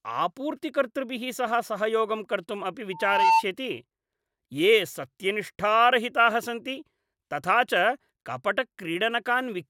आपूर्तिकर्तृभिः सह सहयोगं कर्तुम् अपि विचारयिष्यति, ये सत्यनिष्ठारहिताः सन्ति तथा च कपटक्रीडनकान्